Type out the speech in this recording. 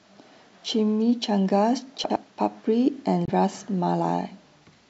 Chimichangas Chaat Papri and Ras Malai